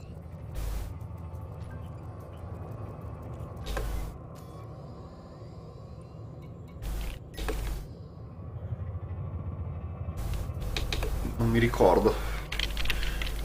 Non mi ricordo.